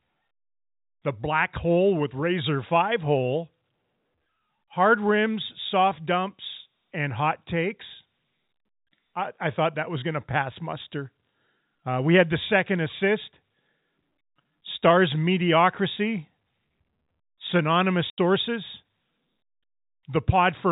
the black hole with razor five hole, hard rims, soft dumps, and hot takes. I, I thought that was going to pass muster. Uh, we had the second assist, stars mediocrity, synonymous sources, the pod